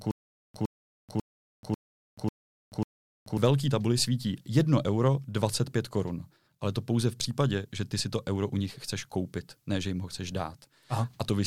velký tabuli svítí 1 euro 25 korun ale to pouze v případě, že ty si to euro u nich chceš koupit, ne že jim ho chceš dát. Aha. a to